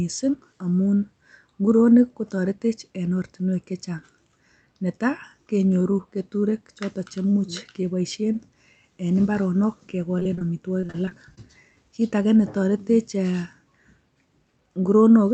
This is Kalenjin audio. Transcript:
missing, amun nguronik kotoretech en oratinwek chechang. Netai kenyoru keturek chotok cheimuch keboishien en imbaroonok kegolen. amitwogik alak. kitage netoretech inguronok